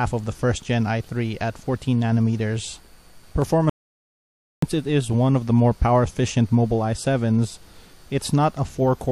half of the first gen i3 at 14 nanometers. Performance-wise, since it is one of the more power-efficient mobile i7s, it's not a 4-core